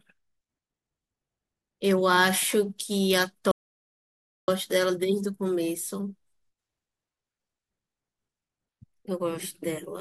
eu acho que a gosto dela desde o começo. Eu gosto dela.